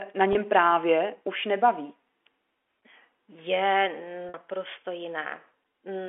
na něm právě už nebaví? Je naprosto jiné.